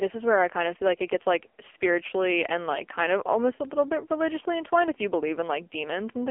this is where I kind of feel like it gets like spiritually and like kind of almost a little bit religiously entwined if you believe in like demons and